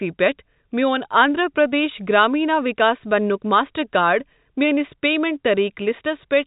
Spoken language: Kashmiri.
سی پٮ۪ٹھ میون Andhra Pradesh Grameena Vikas bank Mastercard میٲنِس پیمنٹ طریٖقہٕ لِسٹَس پٮ۪ٹھ